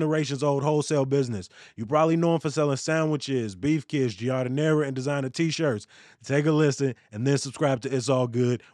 generations old wholesale business. You probably know him for selling sandwiches, beef kits, giardiniera, and designer t shirts. Take a listen and then subscribe to It's All Good